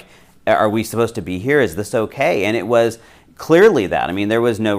are we supposed to be here? Is this okay? And it was clearly that. I mean, there was no